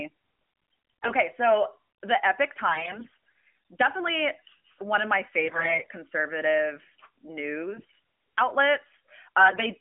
Okay, so the Epoch Times, definitely one of my favorite conservative news outlets. Uh, they,